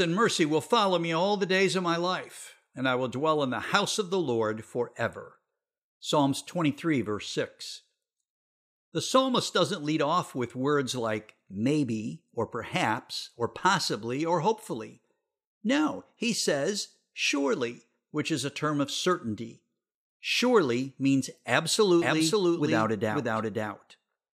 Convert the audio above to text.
and mercy will follow me all the days of my life, and I will dwell in the house of the Lord forever. Psalms 23, verse 6. The psalmist doesn't lead off with words like maybe, or perhaps, or possibly, or hopefully. No, he says surely, which is a term of certainty. Surely means absolutely, without a doubt.